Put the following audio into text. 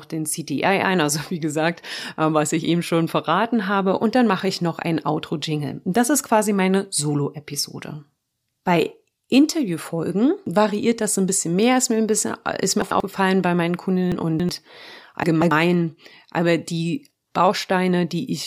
den CTI ein, also wie gesagt, ähm, was ich eben schon verraten habe und dann mache ich noch ein Outro-Jingle. Das ist quasi meine Solo-Episode. Bei Interviewfolgen variiert das ein bisschen mehr, ist mir ein bisschen, ist mir aufgefallen bei meinen Kundinnen und allgemein. Aber die Bausteine, die